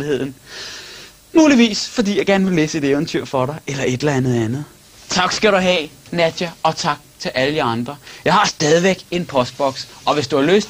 virkeligheden. Muligvis, fordi jeg gerne vil læse et eventyr for dig, eller et eller andet andet. Tak skal du have, Nadja, og tak til alle jer andre. Jeg har stadigvæk en postboks, og hvis du har lyst,